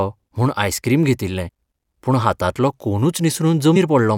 म्हूण आयस्क्रीम घेतिल्लें, पूण हातांतलो कोनूच निसरून जमनीर पडलो